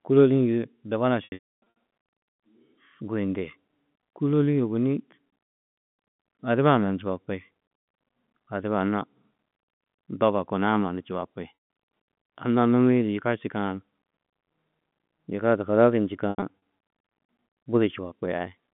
Kûloli-ĩ du dubana šiša guyindi, kûloli-ĩ ôwonni adiba-ã mannu čubapi, adiba anna doba kuna-ã mannu čubapi, anna-ã numi-ĩ du yiga čîkã, yiga kadadi-ĩ čîkã budi čubapi a,